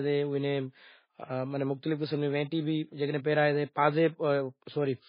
تماں